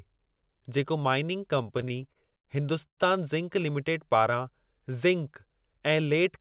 जेको mining company Hindustan zinc limited पारां zinc ऐं लेड